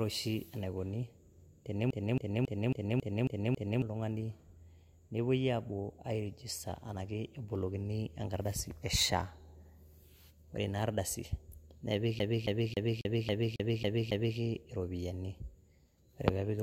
oshi neikoni ,tenemoiyu oltungani nepoi aapo airijista SHA anaake ebolokini enkardasi e SHA, ore ina ardasi nepiki ropiyiani, ore peepiki